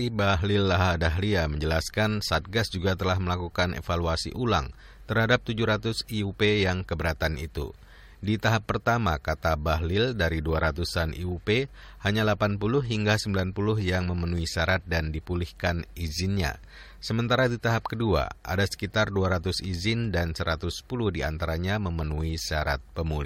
Bahlil Lahadahlia menjelaskan Satgas juga telah melakukan evaluasi ulang terhadap 700 IUP yang keberatan itu. Di tahap pertama, kata Bahlil, dari 200-an IUP, hanya 80 hingga 90 yang memenuhi syarat dan dipulihkan izinnya. Sementara di tahap kedua, ada sekitar 200 izin dan 110 diantaranya memenuhi syarat pemulihan.